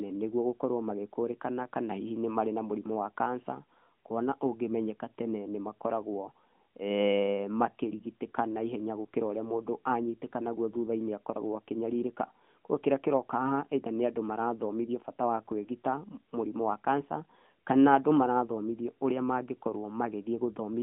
nĩguo gũkorwo magĩkũrikana kana hihi nĩ marĩa na mũrimũ wa kanica, kuona ũngĩmenyeka tene nĩ makoragwo eeh makĩrigitĩka naihenya gũkĩra ũrĩa mũndũ ányitĩka naguo thutha-inĩ akorwo akĩnyarirĩka, kiugo kĩrĩa kĩroka haha ĩitha nĩ andũ magĩthomithio bata wa kwĩgita mũrimũ wa kanica, kana andũ marathomithio ũrĩa mangĩkorwo magĩthiĩ gũthomithia